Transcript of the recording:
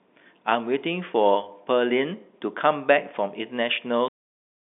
I'm waiting for Perley to come back from International